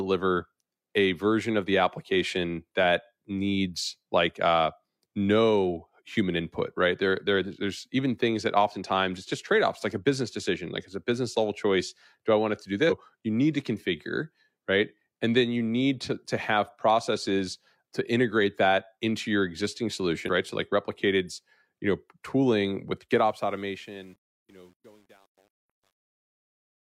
deliver a version of the application that needs like uh, no human input, right? There, there, there's even things that oftentimes it's just trade-offs, like a business decision, like it's a business level choice. Do I want it to do this so you need to configure, right? And then you need to to have processes to integrate that into your existing solutions, right? So like replicated's you know tooling with GitOps automation, you know going down multiple levels into